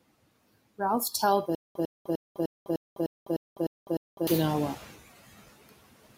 "Ralph Talbot" Okinawa.